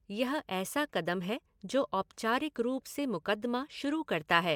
यह ऐसा कदम है जो औपचारिक रूप से मुक़दमा शुरू करता है।